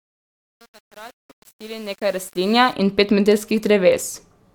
Toda takrat so pustili nekaj rastlinja in petmetrskih dreves.